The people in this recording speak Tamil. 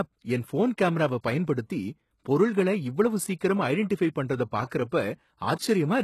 ஆப் என் ஃபோன் கேமராவை பயன்படுத்தி பொருள்கள இவ்வளவு சீக்கிரம் ஐடென்டிஃபை பண்றத பாக்கறப்ப ஆச்சரியமா